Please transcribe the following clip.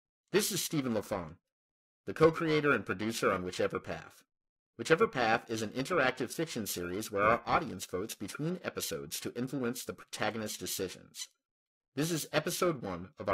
This is Steven LaFond, the co creator and producer on Witchever Path. Witchever Path is an interactive fiction series where our audience votes between episodes to influence the protagonist's decisions. This is episode one of